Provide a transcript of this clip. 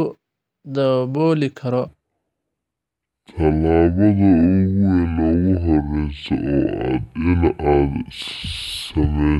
dabooli karo. Tallaabada ugu horreysa waa inaad sameysid